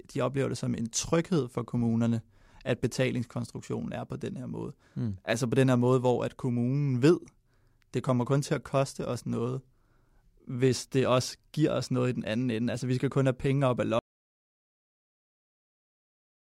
de oplever det som en tryghed for kommunerne, at betalingskonstruktionen er på den her måde. Mm. Altså på den her måde, hvor at kommunen ved, det kommer kun til at koste os noget, hvis det også giver os noget i den anden ende. Altså vi skal kun have penge op af lommen, belønning